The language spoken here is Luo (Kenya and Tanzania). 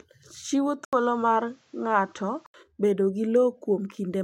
chiwo thuolo mar ng'ato bedo gi lowo kuom kinde